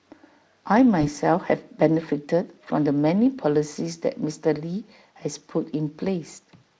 I myself have benefited from the many policies that Mister lee has put in place